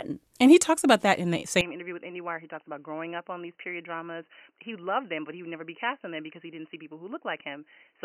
Britain. And he talks about that in the same interview with IndieWire. He talks about growing up on these period dramas. He loved them, but he would never be cast in them because he didn't see people who looked like him. So